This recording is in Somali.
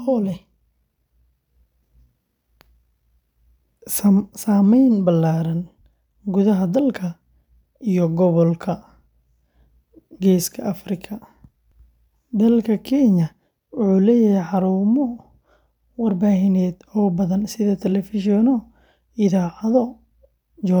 oo leh saameyn ballaaran gudaha dalka iyo gobolka Geeska Afrika. Dalka Kenya wuxuu leeyahay xarumo warbaahineed oo badan sida telefishinno, idaacado,